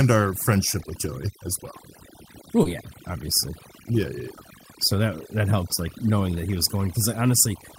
our friendship with Joey as well. Oh yeah, obviously. Yeah. Yeah. yeah so that that helped like knowing that he was going because honestly